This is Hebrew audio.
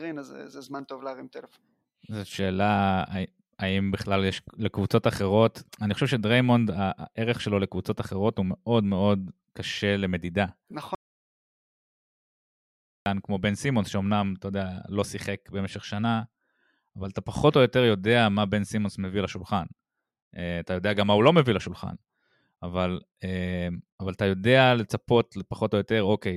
גרין, אז זה זמן טוב להרים טלפון. זו שאלה, האם בכלל יש לקבוצות אחרות, אני חושב שדריימונד, הערך שלו לקבוצות אחרות הוא מאוד מאוד קשה למדידה. נכון, כמו בן סימונס, שאומנם, אתה יודע, לא שיחק במשך שנה, אבל אתה פחות או יותר יודע מה בן סימונס מביא לשולחן. אה, אתה יודע גם מה הוא לא מביא לשולחן. אבל, אמ, אבל אתה יודע לצפות פחות או יותר, אוקיי,